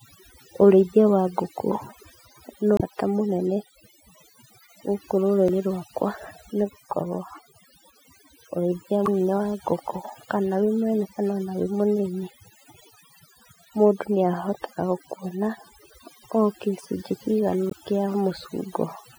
ũrĩithia wa ngũkũ nĩ bata mũnene gũkũ rũrĩrĩ-inĩ rwakwa, nĩgũkorwo ũrĩithia mũnene wa ngũkũ kana wĩ mũnene kana ona wĩ mũnini, mũndũ nĩahotaga kuona gĩcunjĩ kĩigana kĩa mũcungo,